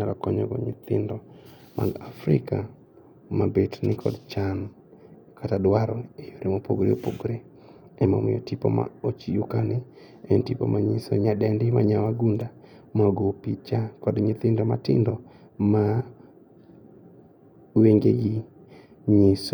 konyogo nyithindo mag Afrika mabet ni kod chand kata dwaro mopogore opogore emomiyo tipo ma ochiu kani en tipo manyiso nyadendi ma nyawagunda mogo picha kod nyithindo matindo ma wengegi nyiso